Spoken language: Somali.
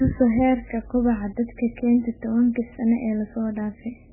tuso heerka kobaca dadka kenya tobankii sano ee la soo dhaafay